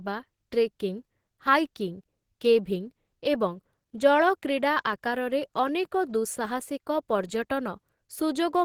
trekking, hiking, caving ଏବଂ ଜଳ କ୍ରୀଡ଼ା ଆକାରରେ ଅନେକ ଦୁଃସାହସିକ ପର୍ଯ୍ୟଟନ ସୁଯୋଗ